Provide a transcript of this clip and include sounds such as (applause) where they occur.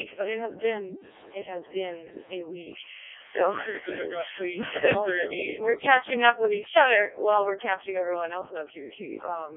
week, but it has been it has been a week. So it's been a rough (laughs) week already. we're catching up with each other while we're catching everyone else up here too. Um,